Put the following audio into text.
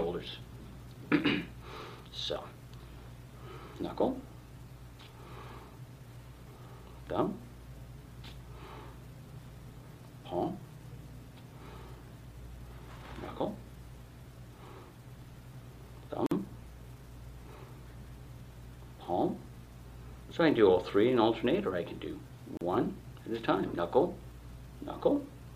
shoulders. so, knuckle, thumb, palm, knuckle, thumb, palm. So I can do all three and alternate, or I can do one at a time. Knuckle, knuckle,